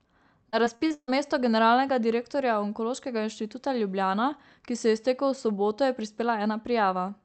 Na razpis za mesto generalnega direktorja Onkološkega inštituta Ljubljana, ki se je iztekel v soboto, je prispela ena prijava.